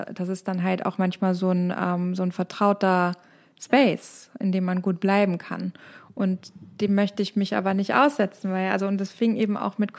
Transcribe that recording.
Das ist dann halt auch manchmal so ein, ähm, so ein vertrauter Space, in dem man gut bleiben kann. Und dem möchte ich mich aber nicht aussetzen, weil, also, und das fing eben auch mit